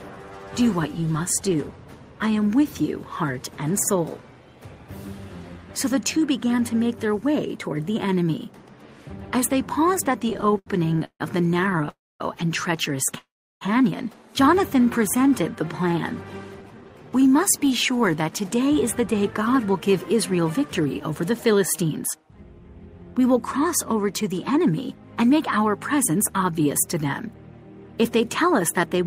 Do what you must do. I am with you, heart and soul. So the two began to make their way toward the enemy. As they paused at the opening of the narrow and treacherous canyon, Jonathan presented the plan. We must be sure that today is the day God will give Israel victory over the Philistines we will cross over to the enemy and make our presence obvious to them. If they tell us that they